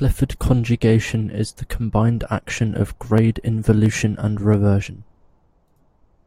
Clifford conjugation is the combined action of grade involution and reversion.